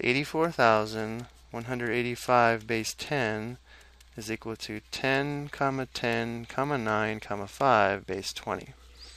84,185 base 10 is equal to 10 comma 10 comma 9 comma 5 base 20.